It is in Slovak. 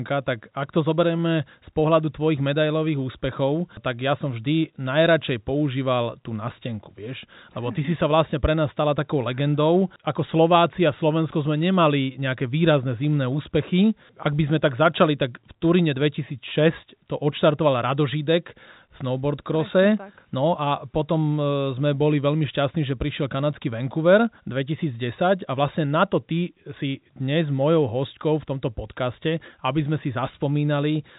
Tak ak to zoberieme z pohľadu tvojich medailových úspechov, tak ja som vždy najradšej používal tú Nastenku, vieš? Lebo ty si sa vlastne pre nás stala takou legendou. Ako Slováci a Slovensko sme nemali nejaké výrazné zimné úspechy. Ak by sme tak začali, tak v Turíne 2006 to odštartoval Radožídek v snowboard crosse. No a potom e, sme boli veľmi šťastní, že prišiel kanadský Vancouver 2010 a vlastne na to ty si dnes mojou hostkou v tomto podcaste, aby sme si zaspomínali,